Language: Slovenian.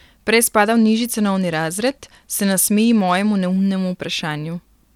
Prej spada v nižji cenovni razred, se nasmeji mojemu neumnemu vprašanju.